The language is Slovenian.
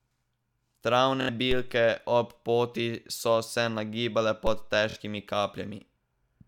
Travne bilke ob poti so se nagibale pod težkimi kapljami.